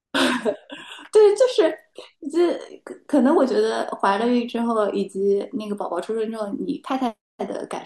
对，就是这可可能我觉得怀了孕之后，以及那个宝宝出生之后，你太太的感